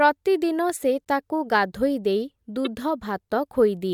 ପ୍ରତିଦିନ ସେ ତାକୁ ଗାଧୋଇ ଦେଇ ଦୁଧଭାତ ଖୋଇଦିଏ ।